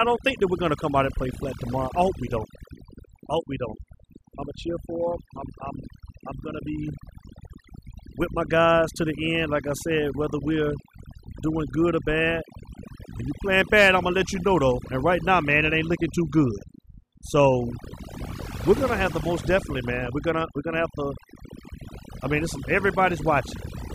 I don't think that we're going to come out and play flat tomorrow. I hope we don't. I hope we don't. I'm a cheer for them. I'm I'm I'm gonna be with my guys to the end. Like I said, whether we're doing good or bad. When you playing bad, I'm gonna let you know though. And right now, man, it ain't looking too good. So we're gonna have the most definitely, man. We're gonna we're gonna have to. I mean, this everybody's watching.